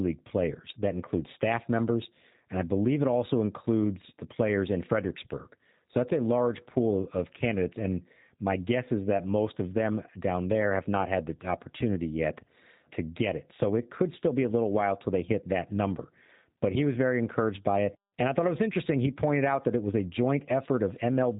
league players, that includes staff members, and I believe it also includes the players in Fredericksburg. So that's a large pool of candidates, and my guess is that most of them down there have not had the opportunity yet to get it. So it could still be a little while till they hit that number. But he was very encouraged by it. And I thought it was interesting. He pointed out that it was a joint effort of MLB